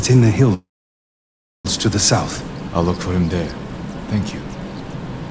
It's in the hills to the south. I'll look for him there. Thank you.